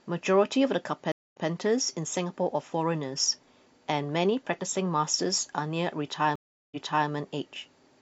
majority of the carpenters in Singapore are foreigners and many practising masters are nearing retirement age